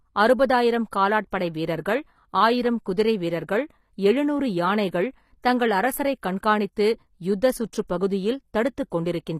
அறுபதுஆயிரம் காலாட்படை வீரர்கள், ஆயிரம் குதிரைவீரர்கள், எழுநூறு யானைகள் தங்கள் அரசரை கண்காணித்து ,'யுத்த சுற்றுப் பகுதியில்' தடுத்துக் கொண்டிருக்கின்றன.